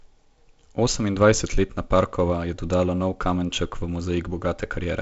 Osemindvajsetletna Parkova je dodala nov kamenček v mozaik bogate kariere.